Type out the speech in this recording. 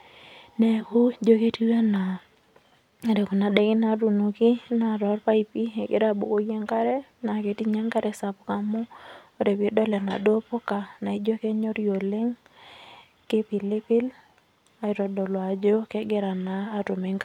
neeku ijio ketiu ena ore Kuna daikin naitunoki naa naa topaipie girai abukoki enkare naa ketii ninye enkare sapuk amu ore peidol enaduo puuka naa kemyori oleng kipilipil aitodolu Ajo kegira naa atum